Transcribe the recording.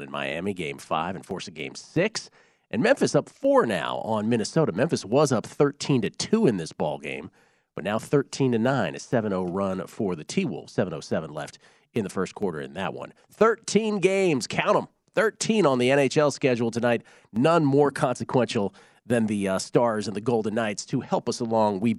in Miami, game five, and force a game six. And Memphis up four now on Minnesota. Memphis was up 13 to 2 in this ball game, but now 13 to 9, a 7 0 run for the T Wolves. 707 left in the first quarter in that one. 13 games, count them. 13 on the NHL schedule tonight. None more consequential than the uh, Stars and the Golden Knights. To help us along, we